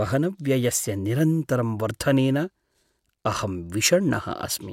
परिवहनव्ययस्य निरन्तरं वर्धनेन अहं विषण्णः अस्मि।